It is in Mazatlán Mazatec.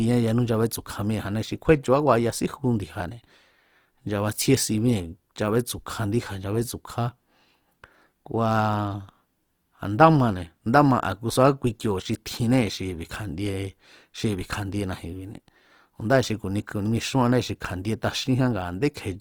yanú nchabétsu̱kja míée̱janée̱ xi kjúéchu̱a ngua̱ ya̱ síju ndi̱ja̱ne̱, nchabatsjíesi míée̱ nchabétsu̱kja ndíja̱ nchabétsu̱kjá kua̱, a̱ ndá mane̱ ndá ma a̱ subá kui kioo̱ tjinnée̱ xi i̱bi̱ kja̱ndie xi i̱bi̱ kjandiena̱ji̱nbi̱ne̱ ndáa̱ xi ku̱ni mixúanné xi kja̱ndie taxínján nga a̱ndé kje